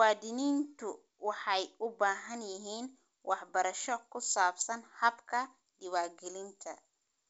Muwaadiniintu waxay u baahan yihiin waxbarasho ku saabsan habka diiwaangelinta.